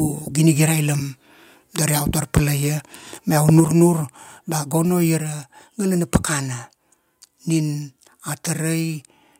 ginigira ailam, dari iau tar pala ia, ma iau nurnur ba gono ia ra ngala na pakana, nin a tarai